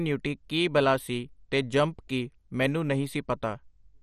ਕੀ ਬਲਾ ਸੀ ਤੇ ਜੰਪ ਕੀ, ਮੈਨੂੰ ਨਹੀਂ ਸੀ ਪਤਾ.